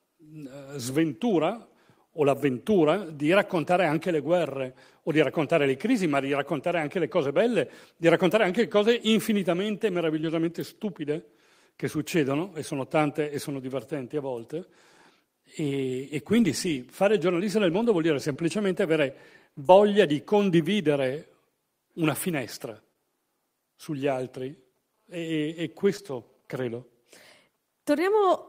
eh, sventura o l'avventura di raccontare anche le guerre, o di raccontare le crisi, ma di raccontare anche le cose belle, di raccontare anche le cose infinitamente, meravigliosamente stupide che succedono, e sono tante e sono divertenti a volte. E, e quindi sì, fare giornalista nel mondo vuol dire semplicemente avere voglia di condividere una finestra sugli altri, e, e questo credo. Torniamo